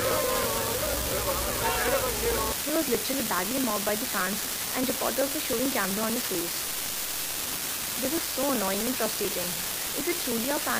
He was literally badly mobbed by the fans and reporters were showing camera on his face. This is so annoying and frustrating. If you're truly a fan